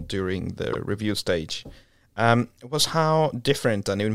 during the review stage um, was how different and